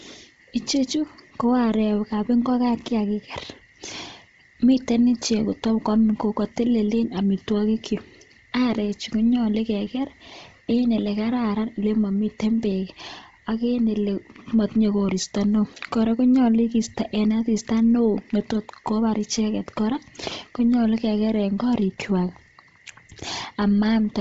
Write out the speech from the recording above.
Ichechuu ko areek ap ingokeen che kakikar miteii icheek kotelele amitwagii chuuu arechuu konyaluu kekar eng o;lekararan olemamiteii peeek kora konyaluu kekarchii olimamitei peeek ako kora konyaluuu kerutchii kericheek asdikoonda mianwagiik chechanmng chemitei emeeet kotukul